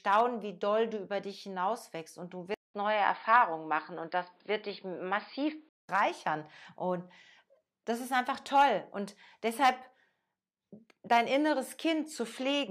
staunen, wie doll du über dich hinauswächst und du wirst neue Erfahrungen machen und das wird dich massiv bereichern und das ist einfach toll. Und deshalb dein inneres Kind zu pflegen